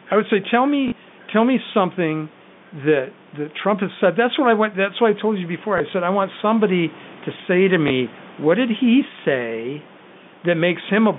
I would say, tell me tell me something that that Trump has said. That's what I went. That's what I told you before. I said I want somebody to say to me, "What did he say that makes him a